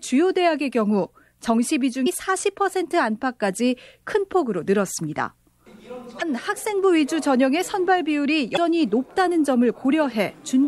주요 대학의 경우 정시 비중이 40% 안팎까지 큰 폭으로 늘었습니다. 하지만 학생부 위주 전형의 선발 비율이 여전히 높다는 점을 고려해